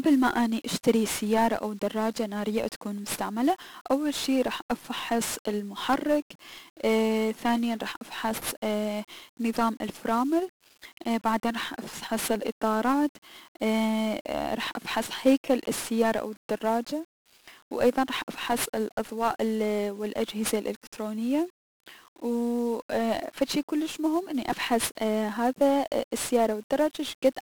قبل ما اني اشتري سيارة او دراجة نارية اتكون مستعملة، اول شي راح افحص المحرك ايي- ثانيا راح افحص اي نظام الفرامل بعدين راح افحص الأطارات ايي- راح افحص هيكل السيارة او الدراجة و ايضا راح افحص الأضواء و ال الأجهزة الألكترونية و فد شي شكل مهم هي انو اني افحص يهذي الدراجة او السيارة